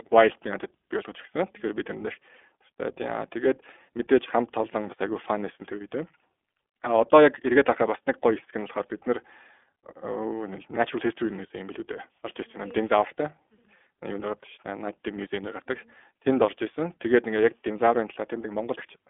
Wild би надад бий болгож өгсөн. Тэгэхээр би тэрнээр дуртай. Тийм. Тэгээд мэдээж хамт толон бас айгүй фан байсан тэр үед. А одоо яг эргээд харахад бас нэг гоё хэсэг нь болохоор бид нэр Natural History Museum билүү дээ. Орж ирсэн. Динзавртай. Юунд гардаг шнэ. Night Museum дээр гардаг. Тэнд орж ирсэн. Тэгээд ингээ яг динзаврын талаар тэнд нэг монгол гэж